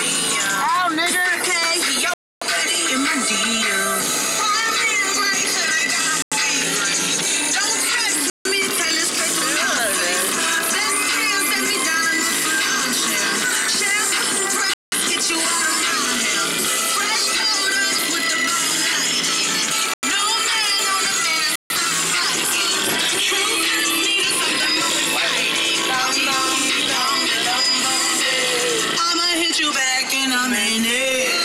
see.